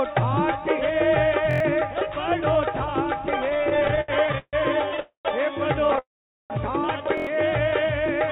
ठाट है बड़ो ठाट है बड़ो ठाट